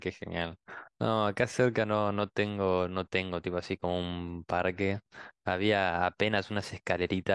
qué genial. No, acá cerca no, no tengo, no tengo tipo así como un parque. Había apenas unas escaleritas